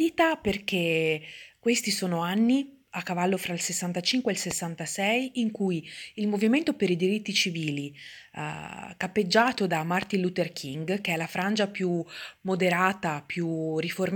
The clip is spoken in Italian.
perché questi sono anni a cavallo fra il 65 e il 66 in cui il movimento per i diritti civili, eh, cappeggiato da Martin Luther King, che è la frangia più moderata, più riformista